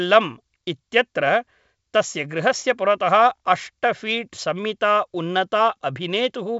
कोल्लम् इत्यत्र तस्य गृहस्य पुरतः अष्ट फीट् सम्मिता उन्नता अभिनेतुः